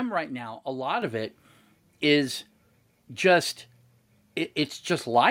right now, a lot of it is just it's just